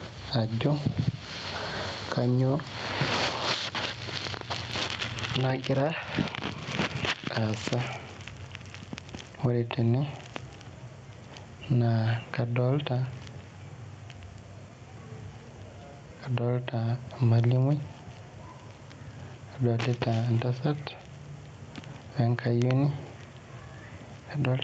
ajo kanyio nagira aasa ore tene na kadolta kadolta emalimui nadolta entasat wenkayioni nadolta